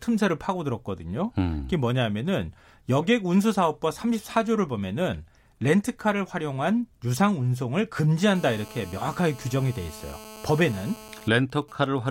틈새를 파고들었거든요. 음. 그게 뭐냐면은 여객 운수 사업법 34조를 보면은 렌트카를 활용한 유상 운송을 금지한다 이렇게 명확하게 규정이 돼 있어요. 법에는 렌터카를